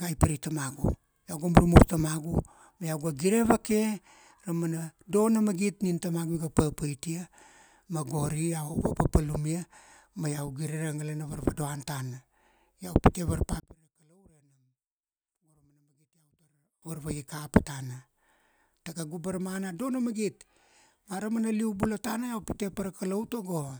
pirei tamagu. Iau ga murmur tamagu ma iau ga gire vake ra mana do na magit nin tamagu iga papaitia, ma gori iau vapapalumia ma iau gire ra ngalana varvadoan tana. Iua pite varpa pire ra Kalou ure nam, go ra mana magit iau tar varvai kapa tana. Ta kaugu barmana a do na magit. Aramana liu bula tana iau pitepa ra Kalou togo